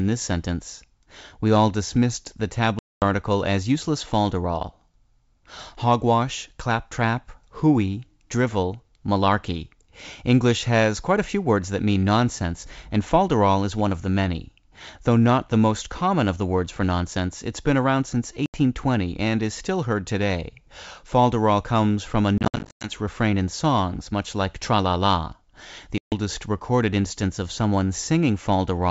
this sentence. We all dismissed the tabloid article as useless folderol, Hogwash, claptrap, hooey, drivel, malarkey. English has quite a few words that mean nonsense, and folderol is one of the many. Though not the most common of the words for nonsense, it's been around since 1820 and is still heard today. Folderol comes from a nonsense refrain in songs, much like tra la la. The oldest recorded instance of someone singing Folderol